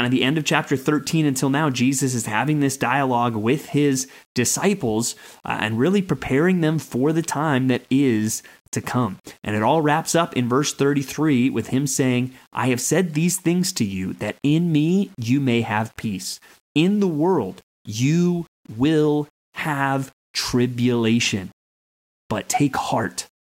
of the end of chapter 13 until now, Jesus is having this dialogue with his disciples uh, and really preparing them for the time that is to come. And it all wraps up in verse 33 with him saying, I have said these things to you that in me you may have peace in the world you will have tribulation, but take heart.